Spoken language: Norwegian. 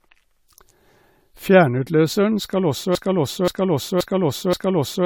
Fjernutløseren skal også